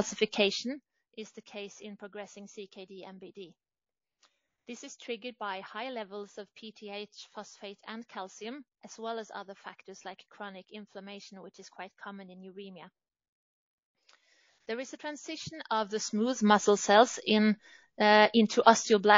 calcification is the case in progressing CKD MBD. This is triggered by high levels of PTH, phosphate, and calcium, as well as other factors like chronic inflammation, which is quite common in uremia. There is a transition of the smooth muscle cells in uh, into osteoblast-like